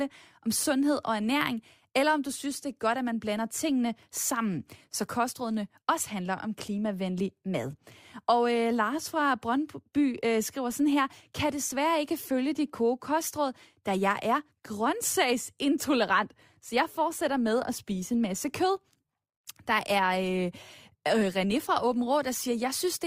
om sundhed og ernæring, eller om du synes, det er godt, at man blander tingene sammen, så kostrådene også handler om klimavenlig mad. Og øh, Lars fra Brøndby øh, skriver sådan her, kan desværre ikke følge de gode kostråd, da jeg er grøntsagsintolerant, så jeg fortsætter med at spise en masse kød. Der er... Øh, øh, René fra Åben Rå, der siger, jeg synes, det,